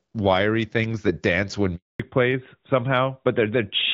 wiry things that dance when music plays somehow, but they're they're cheap